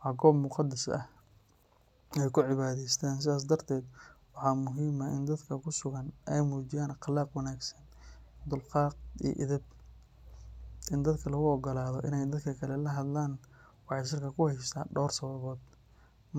waa goob muqadas ah oo ay ku cibaadaystaan, sidaas darteed waxaa muhiim ah in dadka ku sugan ay muujiyaan akhlaaq wanaagsan, dulqaad, iyo edeb. In dadka lagu oggolaado inay dadka kale la hadlaan waxay salka ku haysaa dhowr sababood.